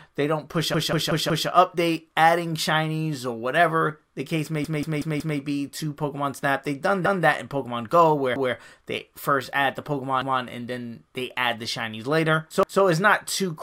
they don't push an update adding shinies or whatever the case may be, to Pokemon Snap. They've done that in Pokemon Go, where they first add the Pokemon and then they add the shinies later. So it's not too